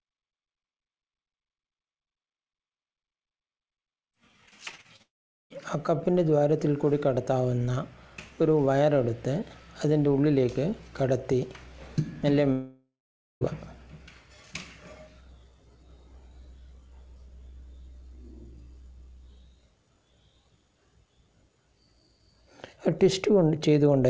ആ കപ്പിൻ്റെ ദ്വാരത്തിൽ കൂടി കടത്താവുന്ന ഒരു വയറെടുത്ത് അതിൻ്റെ ഉള്ളിലേക്ക് കടത്തി മെല്ലെ ട്വിസ്റ്റ് കൊണ്ട് ചെയ്തുകൊണ്ടായിരിക്കണം